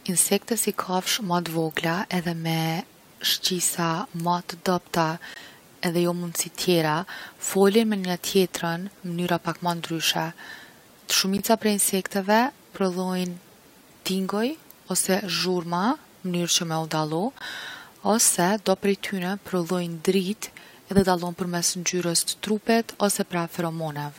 Insekte si kafshë ma t’vogla edhe me shqisa ma t’dobta edhe me jo mundsi tjera, folin me njona tjetrën n’mnyra pak ma ndryshe. Shumica prej insekteve prodhojnë tinguj ose zhurma n’mnyrë qe me u dallu. Ose do prej tyne prodhojnë dritë edhe dallohen përmes ngjyrës t’trupit ose prej aferomonev.